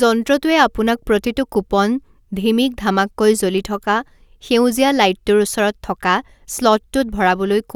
যন্ত্ৰটোৱে আপোনাক প্ৰতিটো কুপন ঢিমিক ঢামাককৈ জ্বলি থকা সেউজীয়া লাইটটোৰ ওচৰত থকা স্লটটোত ভৰাবলৈ